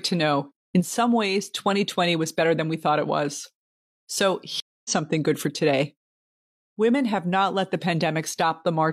to know. In some ways, 2020 was better than we thought it was. So here's something good for today. Women have not let the pandemic stop the march